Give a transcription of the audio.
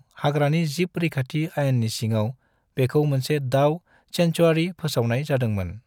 हाग्रानि जिब रैखाथि आयेननि सिङाव बेखौ मोनसे दाव सेंटिउआरि फोसावनाय जादों मोन।